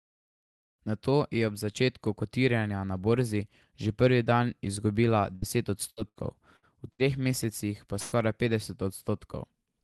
Nato je ob začetku kotiranja na borzi že prvi dan izgubila deset odstotkov, v treh mesecih pa skoraj petdeset odstotkov.